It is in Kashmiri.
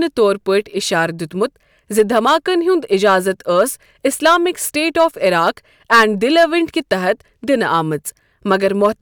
طور پٲٹھۍ اِشارٕ دِتمُت زِ دھماکَن ہُنٛد اجازت ٲس Islamic State of Iraq and the Levant کہِ تحَت دِنہٕ آمٕژ، مگر محتاط